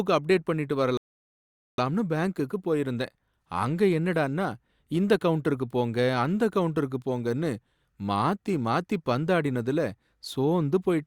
Update பண்ணிட்டு வரலாம்னு பேங்குக்கு போயிருந்தேன். அங்க என்னடான்னா இந்த கவுண்டருக்கு போங்க அந்த கவுண்டருக்கு போங்கன்னு மாத்தி மாத்தி பந்தாடினதுல சோர்ந்து போயிட்டேன்.